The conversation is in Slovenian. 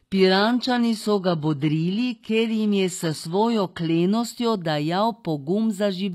Pirančani so ga bodrili, ker jim je s svojo klenostjo dajal pogum za